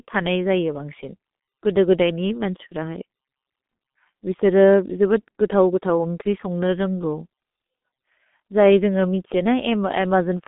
थनै जये बन्ग्सिन्। गुद गुदनि मन्छ् प्रए हए। भिसेर जबत् गुथव् गुथव् अन्ग्क्रि सुन्ग्न रन्गु। जये जेन्ग मित्जेन अमजोन्